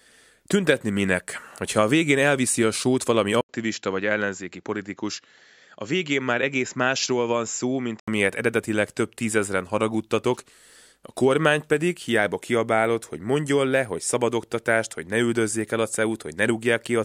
Tüntetni minek? Hogyha a végén elviszi a sót valami aktivista vagy ellenzéki politikus, a végén már egész másról van szó, mint amiért eredetileg több tízezren haragudtatok, a kormány pedig hiába kiabálott, hogy mondjon le, hogy szabadoktatást, hogy ne üldözzék el a ceu hogy ne rúgják ki a